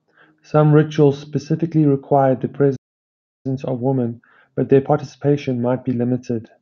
Some rituals specifically required the presence of women, but their participation might be limited.